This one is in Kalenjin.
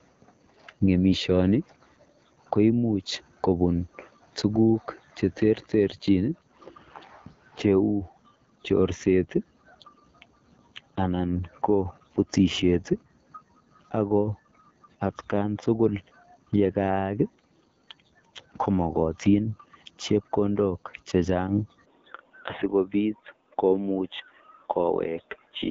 ngemisiet che uu chorset ii anan ko butisiet ako at kaan tugul ye kaag ko magatiin chepkondook che chaang asikobiit koweek